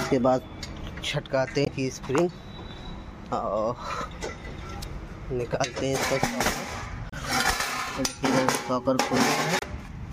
इसके बाद छटकाते इसकी स्प्रिंग और निकालते हैं इसका सॉकर खोलते हैं